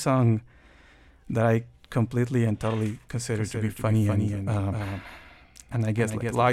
song that I completely and totally consider to be funny and um, and I guess like